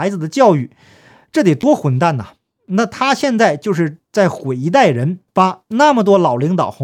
子的教育，这得多混蛋呐！那他现在就是在毁一代人。八那么多老领导、红